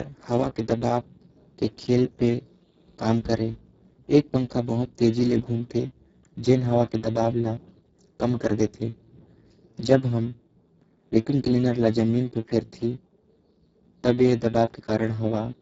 हवा के दबाओ के खेल पे काम करे। एक पंखा भूत तेजी ले घूमते जैन हवा के दबाओ ल कम कर देते। जब हम वैक्यूम क्लीनर ल जमीन में फेरती। तब ए दबाओ के कारण हवा